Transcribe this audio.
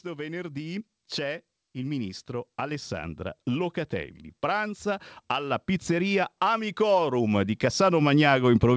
venerdì c'è il ministro Alessandra Locatelli. Pranza alla pizzeria Amicorum di Cassano Magnago in provincia